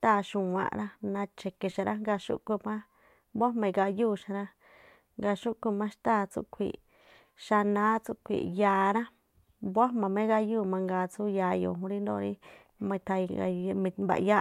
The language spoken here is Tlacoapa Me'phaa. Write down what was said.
xtáa̱ xu̱wáánꞌ rá, nacha̱ e̱ge̱ xará, ngaa̱ xu̱ꞌku̱maxtáa̱ tsúꞌkhui̱i̱ xá náá tsúkhui̱i̱ ya̱a rá, mbó ajma̱ me egayuu̱ mangaa tsún ya̱a e̱yo̱̱o̱ jún rí ríndoo̱ rí mba̱ꞌyaa̱ꞌ